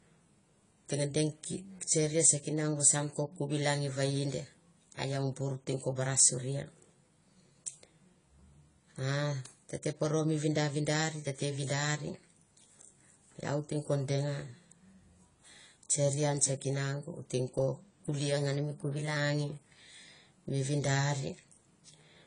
teng deng ki vetseri se kinaung vasa ang ko kuvi lang vaind, o iau bur o teng. Ko varasoria, a tete poro mi vidadar tete vidar, iau teng ko denga tseri ian se kinaung o teng ko kulia ngan mi kuvi langi, mi vidar